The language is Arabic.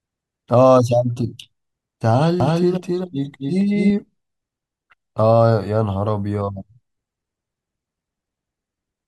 اه سالت سالت نفسي كتير اه يا نهار ابيض